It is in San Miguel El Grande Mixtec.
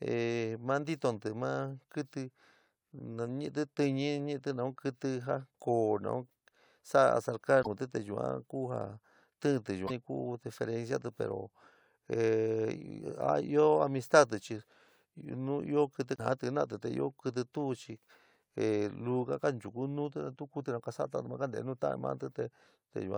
ee ma ñinti maa kití ña niite tiñi ñoo kit ñiti ja koo ñoo sara cercaar nuuté de yua ku ño kutiti yuunii kuu diferenciado pero ee ño amistate eñiño ño kitka ñoati jenojate te ño kutiti chi ee luu kamichuko nuuté ño kuítí nau kasatí kante nu ta´ate jena´atí te yua